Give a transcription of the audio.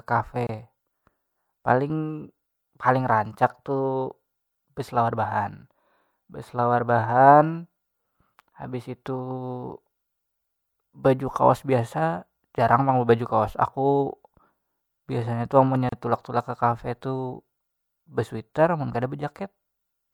kafe paling paling rancak tu besalawar bahan beselawar bahan habis itu baju kaos biasa jarang pang bebaju kaos aku biasanya tu amun tulak tulak ke kafe tu besweater amun kada bejaket